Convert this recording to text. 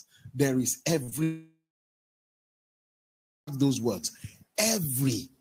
there is every those words every